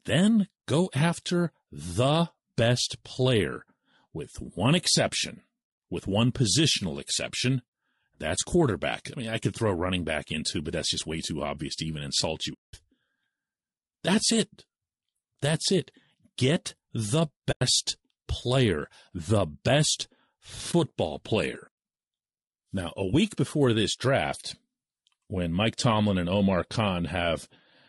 then go after the best player, with one exception, with one positional exception. That's quarterback. I mean, I could throw running back into, but that's just way too obvious to even insult you That's it. That's it. Get the best player, the best football player. Now, a week before this draft, when Mike Tomlin and Omar Khan have